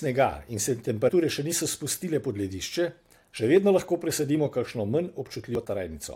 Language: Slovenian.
snega in se temperature še niso spustile pod ledišče, še vedno lahko presadimo kakšno manj občutljivo trajnico.